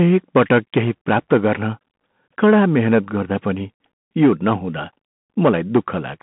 हरेक पटक केहि प्राप्त गर्न कडा मेहनत गर्दा पनि यो नहुँदा मलाई दुःख